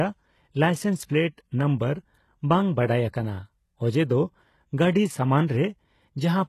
licence plate number ᱵᱟᱝ ᱵᱟᱰᱟᱭ ᱟᱠᱟᱱᱟ, ᱚᱡᱮ ᱫᱚ ᱜᱟᱺᱰᱤ ᱥᱟᱢᱟᱱ ᱨᱮ ᱡᱟᱦᱟᱸ